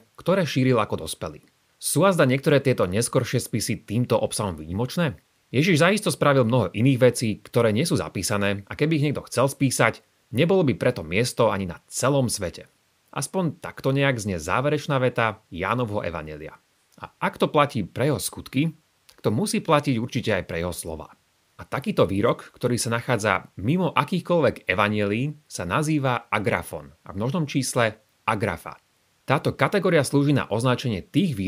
ktoré šíril ako dospelý? Sú azda niektoré tieto neskoršie spisy týmto obsahom výnimočné? Ježiš zaisto spravil mnoho iných vecí, ktoré nie sú zapísané a keby ich niekto chcel spísať, nebolo by preto miesto ani na celom svete. Aspoň takto nejak znie záverečná veta Jánovho Evanelia. A ak to platí pre jeho skutky, tak to musí platiť určite aj pre jeho slova. A takýto výrok, ktorý sa nachádza mimo akýchkoľvek evanielí, sa nazýva agrafon a v množnom čísle agrafa. Táto kategória slúži na označenie tých